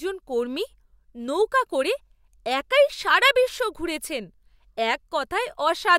কর্মী নৌকা করে একাই সারা বিশ্ব ঘুরেছেন। এক কথায়